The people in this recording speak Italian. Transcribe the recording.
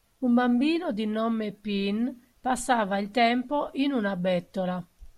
Un bambino di nome Pin passava il tempo in una bettola.